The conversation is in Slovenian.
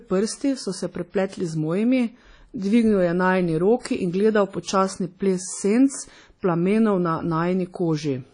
prsti so se prepletli z mojimi, dvignil je najini roki in gledal počasni ples senc plamenov na najini koži.